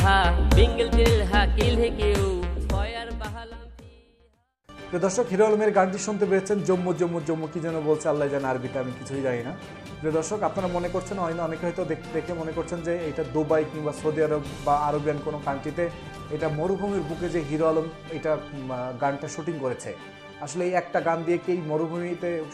بنجلد الهكيل هكيو প্রিয় দর্শক হিরো আলমের গানটি শুনতে পেরেছেন জম্মু জম্মু জম্মু কি যেন বলছে আল্লাহ জানে আরবিটা আমি কিছুই জানি না প্রিয় দর্শক আপনারা মনে করছেন হয় না অনেকে হয়তো দেখে মনে করছেন যে এটা দুবাই কিংবা সৌদি আরব বা আরবিয়ান কোনো কান্ট্রিতে এটা মরুভূমির বুকে যে হিরো আলম এটা গানটা শুটিং করেছে আসলে এই একটা গান দিয়ে কি মরুভূমিতে